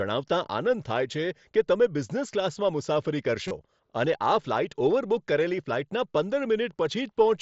જણાવતાં આનંદ થાય છે કે તમે બિઝનેસ ક્લાસમાં મુસાફરી કરશો અને આ ફ્લાઇટ ઓવરબુક કરેલી ફ્લાઇટના પંદર મિનિટ પછી જ પહોંચશે,